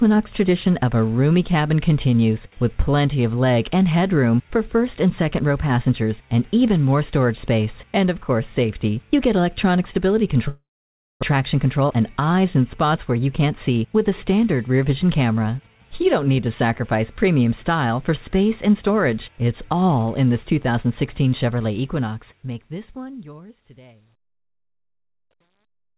Equinox tradition of a roomy cabin continues, with plenty of leg and headroom for first and second row passengers, and even more storage space. And of course, safety. You get electronic stability control, traction control, and eyes in spots where you can't see with a standard rear vision camera. You don't need to sacrifice premium style for space and storage. It's all in this 2016 Chevrolet Equinox. Make this one yours today. Fast, fair,